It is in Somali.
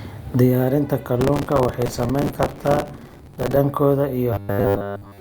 Diyaarinta kalluunka waxay saameyn kartaa dhadhankooda iyo tayada.